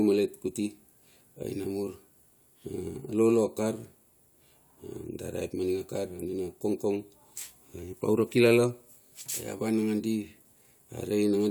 malet kuti ai namur, alolo akar, a daraep maninga kar nina kongkong pa ura kilala. A van nangandi, arei nangandi